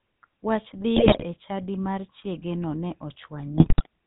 Wach dhie e chadi mar chiegeno ne ochwanye.